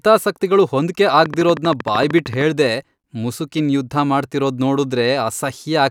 ಹಿತಾಸಕ್ತಿಗಳು ಹೊಂದ್ಕೆ ಆಗ್ದಿರೋದ್ನ ಬಾಯ್ಬಿಟ್ ಹೇಳ್ದೆ ಮುಸುಕಿನ್ ಯುದ್ಧ ಮಾಡ್ತಿರೋದ್ ನೋಡುದ್ರೆ ಅಸಹ್ಯ